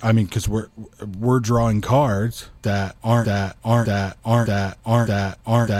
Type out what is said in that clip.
I mean, because we're we're drawing cards that aren't of